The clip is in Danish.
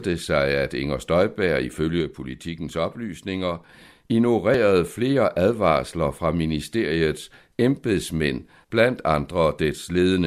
det sig, at Inger Støjberg ifølge politikens oplysninger ignorerede flere advarsler fra ministeriets embedsmænd, blandt andre dets ledende